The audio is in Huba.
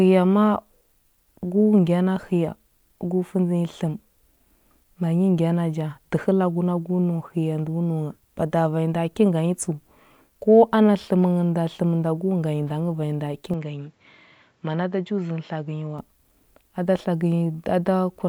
Həya ma gu ngya na həya gu fəndzə nyi tləm. Ma nyi ngya na ja, dəhə lagu na gu nəu həya ndo nəu ngha. Bada vanyi ndəa ki nga nyi tsəu, ko ana tləm nghə nda tləm nda go nga nyi nda ngə vanyi ndəa ki ga nyi. mana a do ju zənə tlagə nyi wa, a da tlagə nyi a da